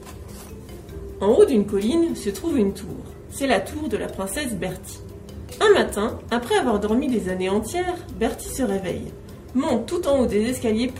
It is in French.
En haut d'une colline se trouve une tour. C'est la tour de la princesse Bertie. Un matin, après avoir dormi des années entières, Bertie se réveille, monte tout en haut des escaliers pour